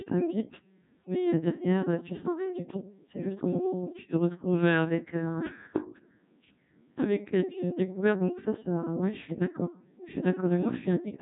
juste un bip, mais euh, derrière, euh, tu sens rien du tout. C'est juste au moment où tu te retrouves euh, avec euh, avec euh, du découvert. Donc ça, ça, ouais, je suis d'accord. Je suis d'accord. Et moi, je suis addict